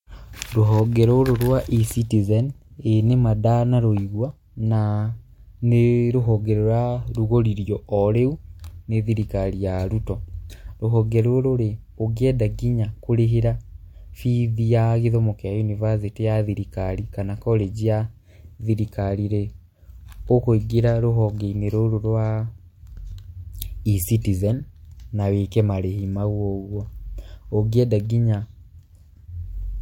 Rũhonge rũrũ rwa E-Citizen ĩĩ nĩma ndanarũigwa na nĩ rũhonge rũrarugũririo o rĩu nĩ thirikari ya Ruto. Rũhonge rũrũ rĩ, ũngĩenda nginya kũrĩhĩra fees ya gĩthomo kĩa yunivasĩtĩ ya thirikari kana college ya thirikari rĩ, ũkũingĩra rũhonge-inĩ rũrũ rwa E-Citizen na wĩke marĩhi mau ũguo. Ũngienda nginya